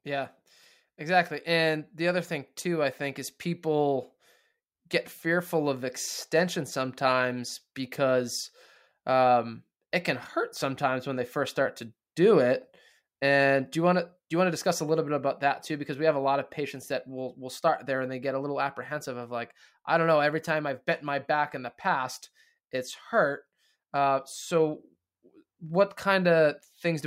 Yeah, exactly. And the other thing too, I think, is people get fearful of extension sometimes because um, it can hurt sometimes when they first start to do it. And do you want to do you want to discuss a little bit about that too? Because we have a lot of patients that will will start there and they get a little apprehensive of like, I don't know. Every time I've bent my back in the past, it's hurt. Uh, so what kind of things do